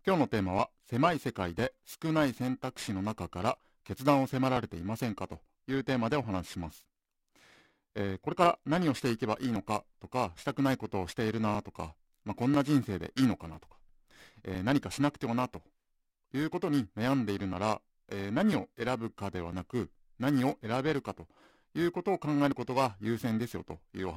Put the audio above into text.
今日のテーマは、狭い世界で少ない選択肢の中から決断を迫られていませんかというテーマでお話しします。えー、これから何をしていけばいいのかとか、したくないことをしているなとか、まあ、こんな人生でいいのかなとか、えー、何かしなくてはなということに悩んでいるなら、えー、何を選ぶかではなく、何を選べるかということを考えることが優先ですよというお